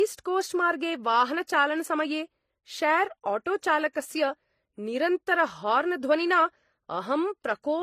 east coast मार्गे वाहनचालनसमये share आटोचालकस्य निरन्तरहार्न् ध्वनिना अहं